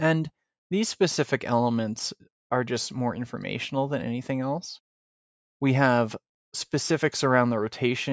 And these specific elements are just more informational than anything else. We have specifics around the rotation